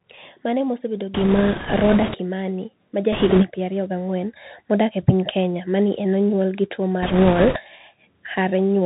Mano e mosebedo gima Rodah Kimanii, ma jahiginii 24 modak e piniy Keniya, ma ni e oniyuol gi tuwo mar nig'ol hare niyuol